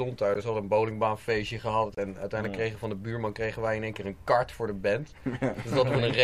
stond daar. Dus hadden een bowlingbaanfeestje gehad. En uiteindelijk kregen van de buurman kregen wij in één keer een kart voor de band. Dus dat was een